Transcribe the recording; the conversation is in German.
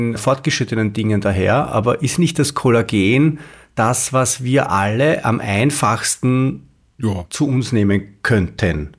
den fortgeschrittenen Dingen daher, aber ist nicht das Kollagen das, was wir alle am einfachsten ja. zu uns nehmen könnten.